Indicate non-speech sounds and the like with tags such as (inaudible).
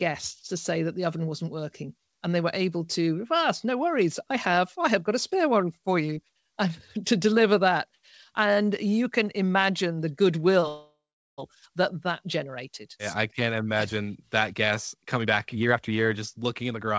guests to say that the oven wasn't working. And they were able to, fast, no worries, I have, I have got a spare one for you (laughs) and to deliver that. And you can imagine the goodwill that that generated. Yeah, I can't imagine that guest coming back year after year, just looking in the garage